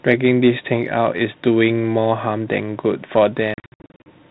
dragging this thing out is doing more harm than good for them